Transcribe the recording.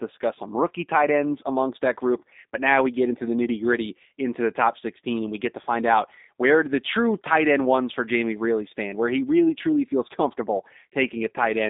discussed some rookie tight ends amongst that group, but now we get into the nitty gritty, into the top 16, and we get to find out where the true tight end ones for Jaime really stand, where he really truly feels comfortable taking a tight end